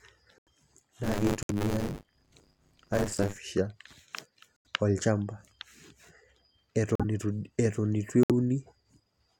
naa kitumiae aisafisha olchampa. etone eitu euni